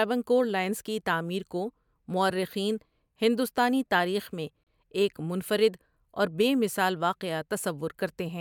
Travancore lines کی تعمیر کو مورخین، ہندوستانی تاریخ میں ایک منفرد اور بے مثال واقعہ تصور کرتے ہیں۔